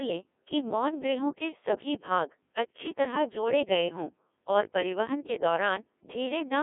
लें कि मौनगृहों के सभी भाग अच्छी तरह जोड़े गए हों और परिवहन के दौरान ढीले न